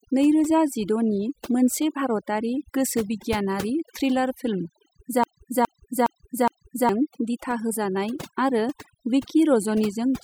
नैरोजा जिद'नि मोनसे भारतारि गोसो बिगियानारि थ्रिलार फिल्म, जाय दिथा होजानाय आरो विकी रजनीजों